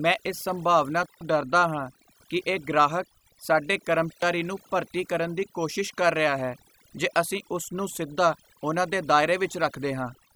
ਮੈਂ ਇਸ ਸੰਭਾਵਨਾ ਡਰਦਾ ਹਾਂ ਕਿ ਇਹ ਗ੍ਰਾਹਕ ਸਾਡੇ ਕਰਮਚਾਰੀ ਨੂੰ ਭਰਤੀ ਕਰਨ ਦੀ ਕੋਸ਼ਿਸ਼ ਕਰ ਰਿਹਾ ਹੈ ਜੇ ਅਸੀਂ ਉਸ ਨੂੰ ਸਿੱਧਾ ਉਨ੍ਹਾਂ ਦੇ ਦਾਇਰੇ ਵਿੱਚ ਰੱਖਦੇ ਹਾਂ।